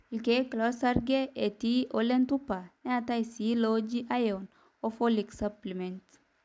irkeek losarge, etii olentupa, neetai sii looji iron and folic supplements